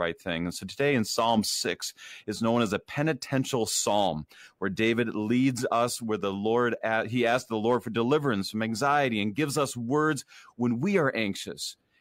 right thing. And so today in Psalm 6 is known as a penitential psalm, where David leads us where the Lord, at, he asks the Lord for deliverance from anxiety and gives us words when we are anxious